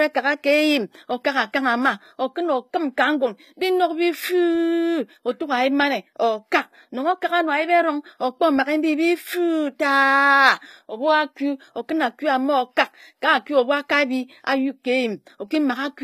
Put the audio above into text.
ekak a ke eyim ekak akang ama okun okim ka ngun bin nok bi fu otok ayip mane okak nong okak anor ayip erong okpor mmgo mbini ebi fu ta. ebu aku okin aku ama okak ka aku ebu akabi ayid ke eyim okima ge aku